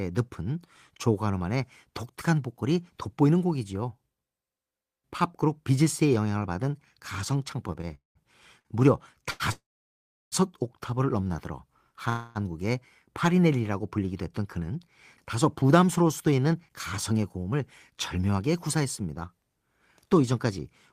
에 늪은 조관우만의 독특한 보컬이 돋보이는 곡이지요. 팝그룹 비지스의 영향을 받은 가성 창법에 무려 다섯 옥타브를 넘나들어 한국의 파리넬이라고 불리기도 했던 그는 다소 부담스러울 수도 있는 가성의 고음을 절묘하게 구사했습니다. 또 이전까지